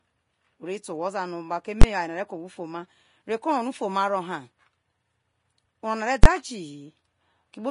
ore te whe oza obo keme aye na re ko we ufuoma reko uwo no ufuoma ro ha uwo na re dha je hi oke kpobi